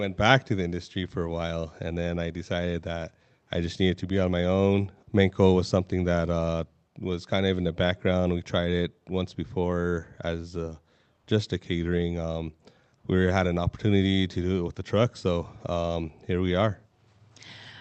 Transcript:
went back to the industry for a while, and then I decided that I just needed to be on my own. Manko was something that uh, was kind of in the background. We tried it once before as uh, just a catering. Um, we had an opportunity to do it with the truck, so um, here we are.